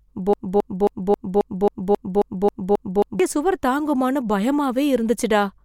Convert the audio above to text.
சுவர் தாங்குமான்னு பயமாவே இருந்துச்சுடா.